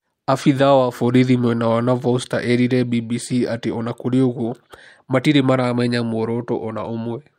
Abĩtha wa borithi mwena wa Navasota eerire BBC atĩ o na kũrĩ ũguo, matirĩ maramamenya mũoroto o na ũmwe.